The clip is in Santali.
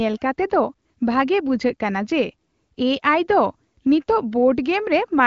ᱧᱮᱞ ᱠᱟᱛᱮᱫ ᱵᱷᱟᱜᱮ ᱵᱩᱡᱚᱜ ᱠᱟᱱᱟ ᱡᱮ ᱮᱹ ᱟᱭ ᱫᱚ ᱱᱤᱛᱚᱜ ᱵᱳᱨᱰ ᱜᱮᱢ ᱨᱮ